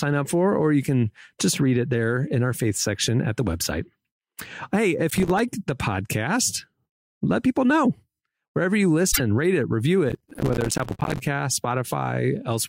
sign up for, or you can just read it there in our faith section at the website. Hey, if you like the podcast, let people know. Wherever you listen, rate it, review it, whether it's Apple Podcasts, Spotify, elsewhere.